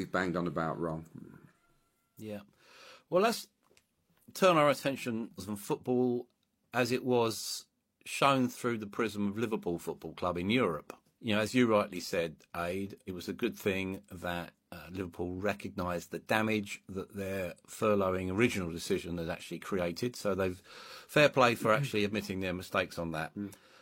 we've banged on about wrong. Yeah, well let's turn our attention and football as it was shown through the prism of Liverpool Football Club in Europe. You know, as you rightly said, Aid, it was a good thing that uh, Liverpool recognised the damage that their furloughing original decision had actually created. So they've fair play for actually admitting their mistakes on that. Mm.